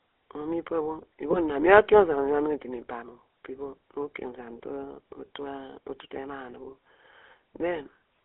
bho miin